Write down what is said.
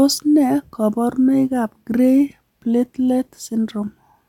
Tos nee koborunoikab Gray platelet syndrome?